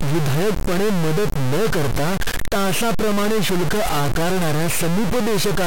विधायकपणे मदत न करता तासाप्रमाणे शुल्क आकारणाऱ्या समुपदेशकांचा